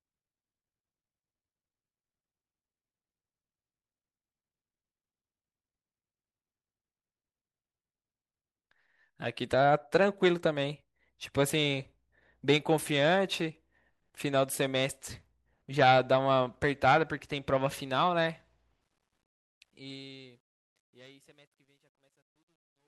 Aqui tá tranquilo também. Tipo assim, bem confiante. Final do semestre já dá uma apertada porque tem prova final, né? E, e aí semestre que vem já começa tudo novo